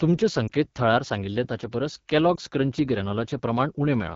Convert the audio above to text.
तुमच्या संकेतथळार सांगिल्लें ताचेपरस कॅलॉग्स क्रंची ग्रॅनोलाचें प्रमाण उणें मेळ्ळां.